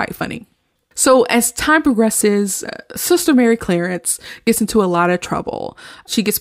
quite funny. So, as time progresses, uh, Sister Mary Clarence gets into a lot of trouble. She gets